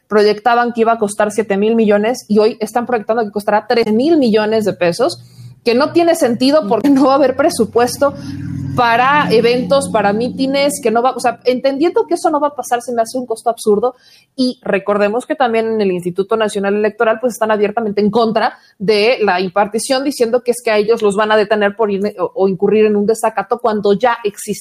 proyectaban que iba a costar 7 mil millones y hoy están proyectando que costará 13 mil millones de pesos, que no tiene sentido porque no va a haber presupuesto para eventos, para mítines, que no va, o sea, entendiendo que eso no va a pasar, se me hace un costo absurdo. Y recordemos que también en el Instituto Nacional Electoral, pues están abiertamente en contra de la impartición, diciendo que es que a ellos los van a detener por ir o, incurrir en un desacato cuando ya existen